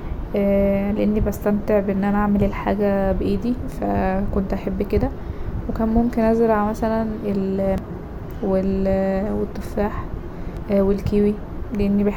لأني بستمتع بأن انا اعمل الحاجة بأيدي فا كنت هحب كده وكان ممكن ازرع مثلا المانجا والتفاح والكيوي لأني